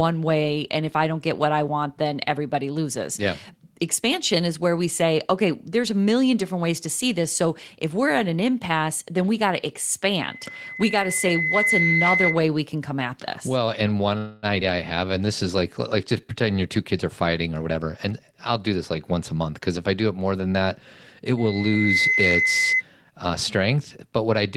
one way, and if I don't get what I want, then everybody loses. Yeah expansion is where we say, okay, there's a million different ways to see this. So if we're at an impasse, then we got to expand. We got to say, what's another way we can come at this? Well, and one idea I have, and this is like like just pretend your two kids are fighting or whatever, and I'll do this like once a month because if I do it more than that, it will lose its uh, strength. But what I